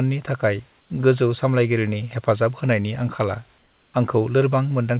आगाननि थाखाय गोजौ सामलायगिरिनि हेफाजाब होनायनि आंखालआ आंखौ लोरबां मोन्दांथि